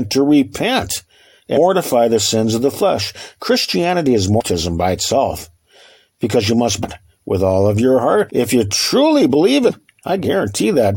to repent and mortify the sins of the flesh. Christianity is more baptism by itself, because you must God with all of your heart. If you truly believe in I guarantee that